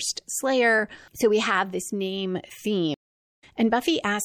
slayer. So we have this name theme. And Buffy asks